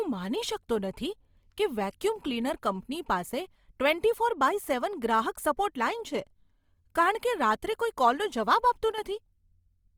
હું માની શકતો નથી કે વેક્યૂમ ક્લીનર કંપની પાસે ટ્વેન્ટી ફોર બાય સેવન ગ્રાહક સપોર્ટ લાઈન છે કારણ કે રાત્રે કોઈ કોલનો જવાબ આપતું નથી.